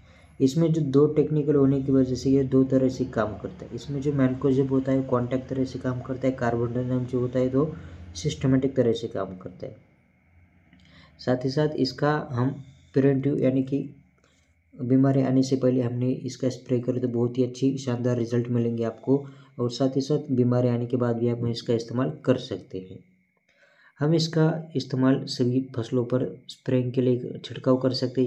इसमें जो दो टेक्निकल होने की वजह से ये दो तरह से काम करता है इसमें जो मैनकोजिप होता है कॉन्टैक्ट तरह से काम करता है कार्बन डाइजाइम जो होता है तो सिस्टमेटिक तरह से काम करता है साथ ही साथ इसका हम प्रिवेंटिव यानी कि बीमारी आने से पहले हमने इसका स्प्रे करें तो बहुत ही अच्छी शानदार रिजल्ट मिलेंगे आपको और साथ ही साथ बीमारी आने के बाद भी आप इसका इस्तेमाल कर सकते हैं हम इसका इस्तेमाल सभी फसलों पर स्प्रेइंग के लिए छिड़काव कर सकते हैं